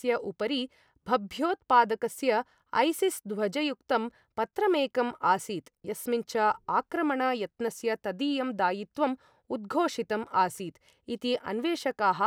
उपरि भभ्योत्पादकस्य ऐसिस् ध्वजयुक्तं पत्रकमेकम् आसीत्, यस्मिन् च आक्रमण यत्नस्य तदीयं दायित्वम् उद्घोषितम् आसीत् इति अन्वेषकाः